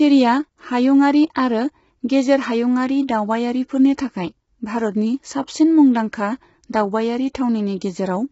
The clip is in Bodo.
हायुंआरि आरो गेजेर हायुंआरि दावबायारिफोरनि थाखाय भारतनि साबसिन मुंदांखा दावबायारि थावनिनि गेजेराव